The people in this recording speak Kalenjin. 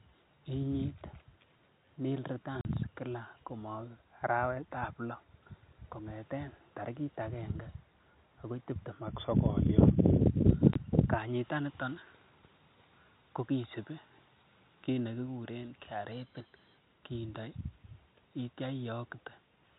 inyit nil returns kila komabek arawetab lo kong'eten tarigit agenge agoi tibtem ak sogol yon. Kanyitanito kogisibi kit nekiguren KRA PIN kindoi itya iyokte